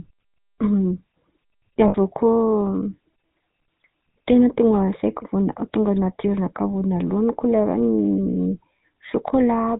avô koa ten̈a nahatonga natoranakà kolera sôkôla